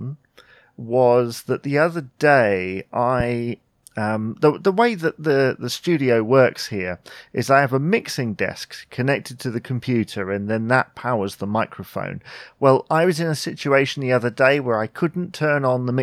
was that the other day I um, the, the way that the, the studio works here is I have a mixing desk connected to the computer and then that powers the microphone. Well, I was in a situation the other day where I couldn't turn on the